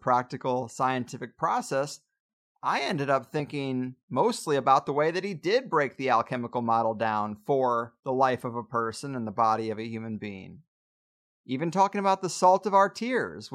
practical scientific process, I ended up thinking mostly about the way that he did break the alchemical model down for the life of a person and the body of a human being. Even talking about the salt of our tears